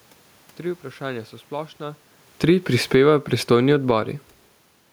Tri vprašanja so splošna, tri prispevajo pristojni odbori.